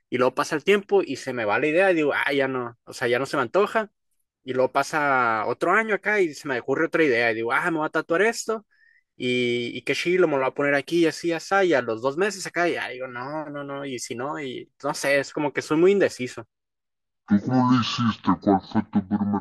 y luego pasa el tiempo y se me va la idea y digo, ah, ya no, o sea, ya no se me antoja, y luego pasa otro año acá y se me ocurre otra idea y digo, ah, me voy a tatuar esto. Y, y qué chilo, me lo voy a poner aquí y así, y así, y a los dos meses acá, y ya digo, no, no, no, y si no, y no sé, es como que soy muy indeciso. ¿Tú cómo le hiciste? ¿Cuál fue tu primer